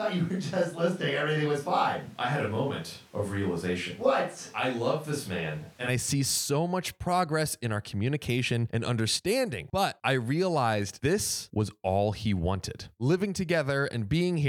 thought you were just listing everything was fine. I had a moment of realization. What? I love this man and I see so much progress in our communication and understanding, but I realized this was all he wanted. Living together and being